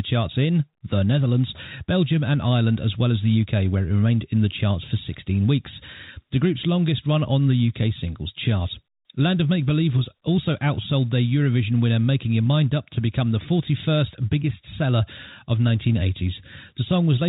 charts in the Netherlands, Belgium and Ireland, as well as the UK, where it remained in the charts for 16 weeks, the group's longest run on the UK singles chart. Land of Make Believe was also outsold their Eurovision winner Making Your Mind Up to become the 41st biggest seller of 1980s. The song was